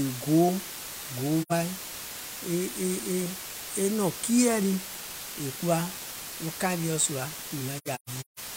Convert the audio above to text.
goò, goo mai, e e e e nɔ̀ŋ kiiɛ̀ lii è kuwa kaìŋ wiɔ̀ sùȧ mìŋ naŋ jȧȧ jii.